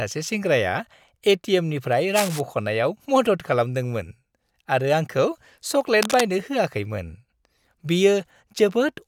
सासे सेंग्राया ए.टि.एम.निफ्राय रां बख'नायाव मदद खालामदोंमोन आरो आंखौ चकलेट बायनो होआखैमोन। बियो जोबोद